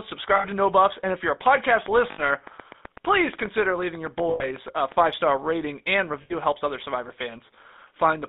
subscribe to No Buffs, and if you're a podcast listener, please consider leaving your boys a five star rating and review. Helps other Survivor fans find the